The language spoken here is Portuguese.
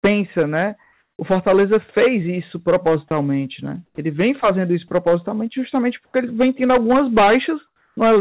pensa, né? O Fortaleza fez isso propositalmente, né? Ele vem fazendo isso propositalmente justamente porque ele vem tendo algumas baixas no